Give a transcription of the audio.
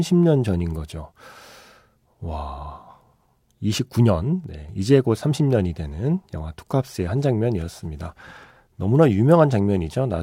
30년 전인 거죠. 와 29년 네 이제 곧 30년이 되는 영화 투캅스의 한 장면이었습니다. 너무나 유명한 장면이죠.